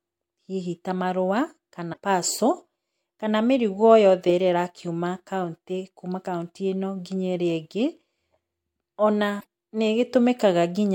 hihi ta marũa kana parcel kana mĩrigo yothe kuma kauntĩ nginya kaũntĩ ĩngĩ ona nĩgĩtũmĩkaga nginya